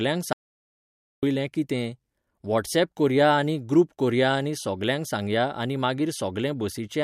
पोयलें, कितें? वॉट्सऍप कोरया आनी ग्रुप कोरया आनी सोगल्यांक सांगया आनी मागीर सोगलें बसीचें